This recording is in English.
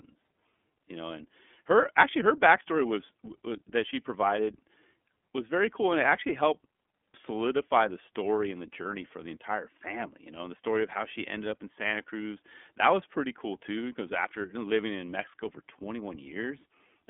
sons. You know, and her actually her backstory was that she provided was very cool, and it actually helped solidify the story and the journey for the entire family. You know, and the story of how she ended up in Santa Cruz that was pretty cool too, because after living in Mexico for 21 years,